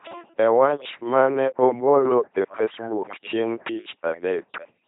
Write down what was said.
E wach ma ne ogolo e Facebook chieng’ tich adek,